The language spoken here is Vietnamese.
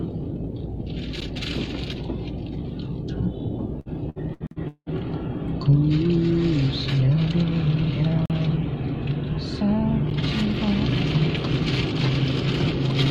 Cool.